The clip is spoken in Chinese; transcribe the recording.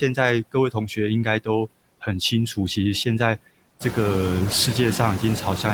在各位同学应该都很清楚，其实现在这个世界上已经朝向